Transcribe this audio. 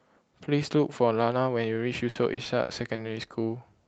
please look for Lana when you reach Yusof Ishak Secondary School